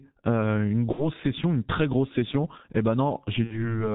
euh, une grosse session, une très grosse session, et eh ben non, j'ai